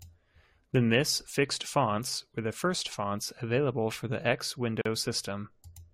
The misc-fixed fonts were the first fonts available for the X Window System.